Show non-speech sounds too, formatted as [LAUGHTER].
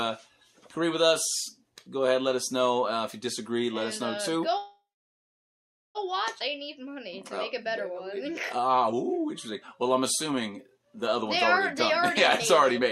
uh, agree with us, go ahead, let us know. Uh, if you disagree, let and, us know uh, too. Go watch they need money to uh, make a better oh, one. Ah, ooh, interesting. Well, I'm assuming the other one's they already done. Already [LAUGHS] yeah, it's already made.